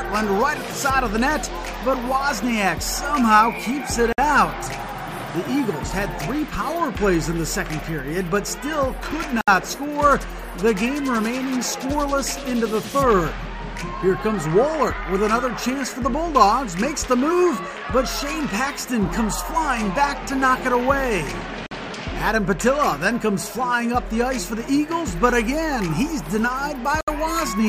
Hartland, right at the side of the net, but Wozniak somehow keeps it out. The Eagles had three power plays in the second period, but still could not score, the game remaining scoreless into the third. Here comes Waller with another chance for the Bulldogs, makes the move, but Shane Paxton comes flying back to knock it away. Adam Patilla then comes flying up the ice for the Eagles, but again, he's denied by Wozniak.